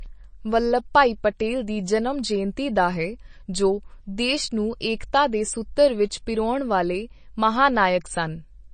ਵੱਲਭ ਭਾਈ ਪਟੇਲ ਦੀ ਜਨਮ ਜਯੰਤੀ ਦਾ ਹੈ ਜੋ ਦੇਸ਼ ਨੂੰ ਏਕਤਾ ਦੇ ਸੂਤਰ ਵਿੱਚ ਪਿਰੋਣ ਵਾਲੇ ਮਹਾਨਾਇਕ ਸਨ।